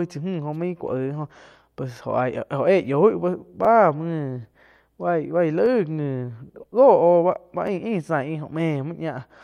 chai müh jo main ku aig jóh pues oh aih oh éh yoíh, báh muoh nji bai-bai laig gö oh bá ain-ain sain aíh méh muoh ñah